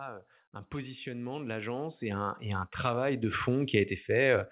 euh, un positionnement de l'agence et un, et un travail de fond qui a été fait.